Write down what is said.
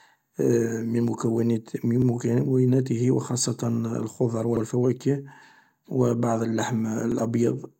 من مكوناته و خاصة الخضر و الفواكه و بعض اللحم الأبيض